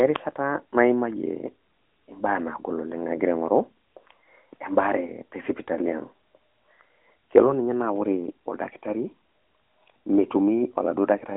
erishata naimayie mbaa nagol agira aingoru embaare tesipitali, kelo nye na ore oldakitari metumi oladuo dakitari